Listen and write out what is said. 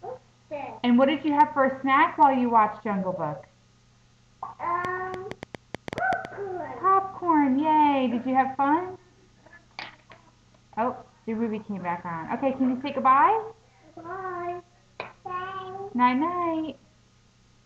And what did you have for a snack while you watched Jungle Book? Um, popcorn. Popcorn, yay. Did you have fun? Oh, the Ruby came back on. Okay, can you say goodbye? Bye. Bye. Night night.